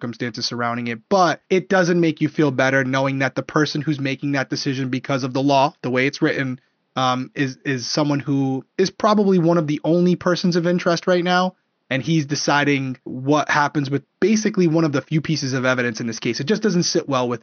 circumstances surrounding it, but it doesn't make you feel better knowing that the person who's making that decision because of the law, the way it's written, um, is is someone who is probably one of the only persons of interest right now, and he's deciding what happens with basically one of the few pieces of evidence in this case. It just doesn't sit well with